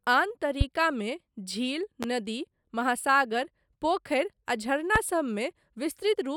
आन तरीकामे झील, नदी, महासागर, पोखरि आ झरना सबमे विस्तृत